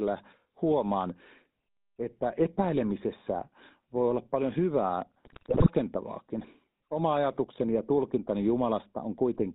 huomaan, että epäilemisessä voi olla paljon hyvää ja rakentavaakin. Oma ajatukseni ja tulkintani Jumalasta on kuitenkin